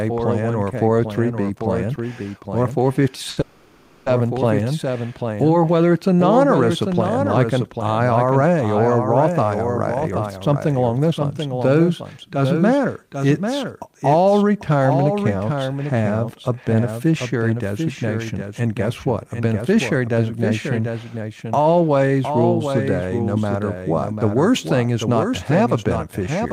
401k plan or a 403b plan or a 457 plan or whether it's a non ERISA plan like an IRA or a Roth IRA or something along those lines. Those doesn't matter. It's all retirement accounts have a beneficiary designation. And guess what? A beneficiary designation always rules the day no matter what. The worst thing is not to have a beneficiary